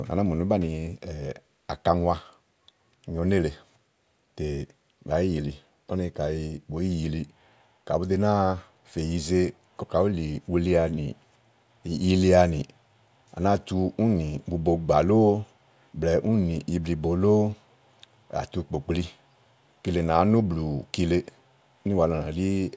à nàáa mú ni ùú banìi ákaŋua nyo nélèe tè bàá yi yìili úni kayi bùú yi yìili, ka bùú de náa fè yize kɔ kàá wulí ulianì, iyilianì, à nàáa tu úni nì bubogbà lòò blɛ̀ɛ úni nì ibliìbo lòò, àtu kpókpli, kile nàáá nó blù kile ínìwà lɔ nà ɖí,